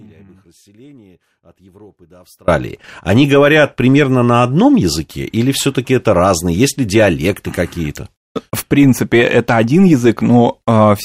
Австралии, они говорят примерно на одном языке или все-таки это разные, есть ли диалекты какие-то? В принципе, это один язык, но э, в